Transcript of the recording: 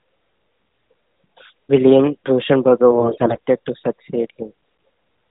William Rauschenberger was elected to succeed him.